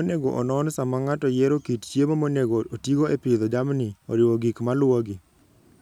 monego onon sama ng'ato yiero kit chiemo monego otigo e pidho jamni oriwo gik maluwogi: